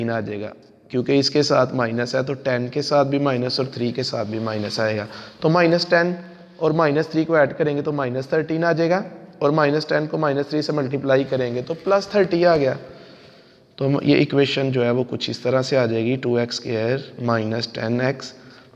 आ जाएगा क्योंकि इसके साथ माइनस है तो टेन के साथ भी माइनस और थ्री के साथ भी माइनस आएगा तो माइनस टेन और माइनस थ्री को ऐड करेंगे तो माइनस थर्टीन आ जाएगा और माइनस टेन को माइनस थ्री से मल्टीप्लाई करेंगे तो प्लस थर्टी आ गया तो हम ये इक्वेशन जो है वो कुछ इस तरह से आ जाएगी two x square minus ten x